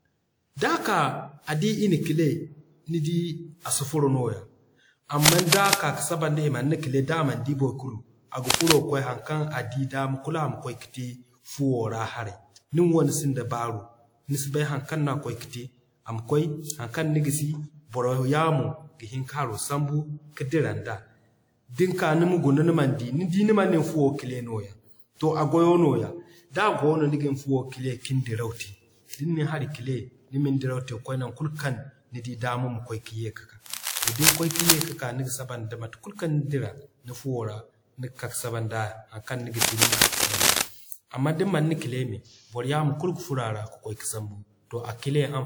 D'a ka a di ina kile, nidi a si furo nooya amman d'a k'a ka sabanda i manna kile d'a man di boro kulu, aga furo kwaay haŋ kaŋ a di dama kulu ama kwaay ka te Fuwo ra haray nin wo ni sinda baaru, ni si bay haŋ kaŋ no a kwaay ka te. Ama kwaay haŋ kaŋ ni gisi boro yaamo ga hin ka haro sambu ka dira nda. Din ka nima guna ni man di. Nidi ni man ni Fuwo kile nooya. To a goyo nooya. D'a goono ni gin fuwo kile kiŋ diraw te, din nin hari kile ni min diraw te kwaay non kulu kaŋ nidi d'ama ma kwaay ka ye ka ka. To din kwaay ka ye ka ka niga sabanda mate kulu kaŋ ni dira ni Fuwo ra, niga ka ka sabanda haŋ kaŋ ni gisi nima k'a ka sabanda. Amman din man na kile me, boro yaamo kulu ga furo a ra ka kwaay ka sambu. To a kile